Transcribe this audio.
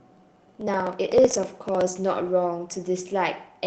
now it is of course not wrong to dislike